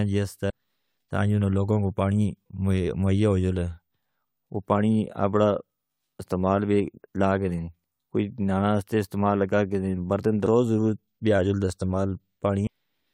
جیہاں اس تا تانیوں نے لوگوں کو پانی مہیا ہو جلے۔ وہ پانی اپنا استعمال بھی لاگے ہیں کوئی نانا استے استعمال لگا کر دیں برتن سو ضرور بھی آجولد استعمال پانی